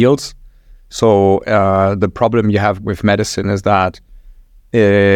fields. So uh, the problem you have with medicine is that it,